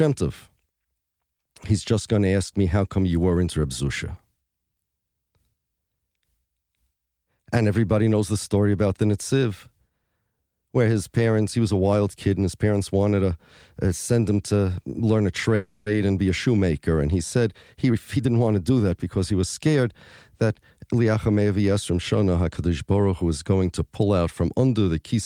balshemtiv. He's just going to ask me, how come you weren't Reb Zusha? And everybody knows the story about the Nitziv where his parents, he was a wild kid, and his parents wanted to uh, send him to learn a trade and be a shoemaker. And he said he, ref- he didn't want to do that because he was scared that Liachamev Yesrim Shona HaKadosh Baruch Hu is going to pull out from under the Kisei